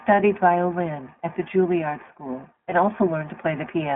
studied violin at the Juilliard School, and also learned to play the piano.